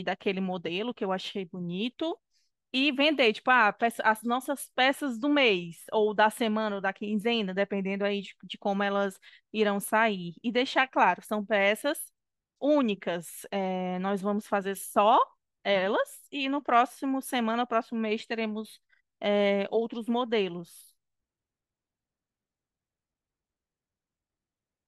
daquele modelo que eu achei bonito. E vender, tipo, ah, peça- as nossas peças do mês, ou da semana, ou da quinzena, dependendo aí de, de como elas irão sair. E deixar claro, são peças únicas. É, nós vamos fazer só elas, e no próximo semana, próximo mês, teremos, é, outros modelos.